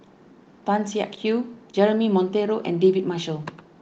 Tan Siak Kew Jeremy Monteiro and David Marshall